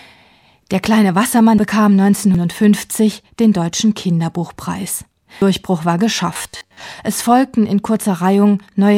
Der kleine Wassermann bekam 1957 den Deutschen Kinderbuchpreis. Durchbruch war geschafft. Es folgten in kurzer Reihung neue